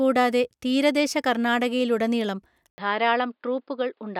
കൂടാതെ, തീരദേശ കർണാടകയിലുടനീളം ധാരാളം ട്രൂപ്പുകൾ